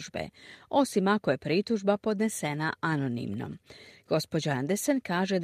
osim ako je pritužba podnesena anonimno. Gospođa Andesen kaže